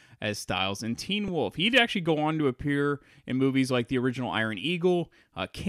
as Styles in Teen Wolf. He'd actually go on to appear in movies like the original Iron Eagle, uh,